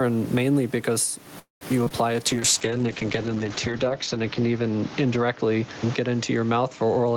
mainly because you apply it to your skin, it can get in the tear ducts, and it can even indirectly get into your mouth for oral